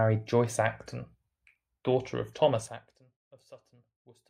married Joyce Acton, daughter of Thomas Acton of Sutton, Worcestershire.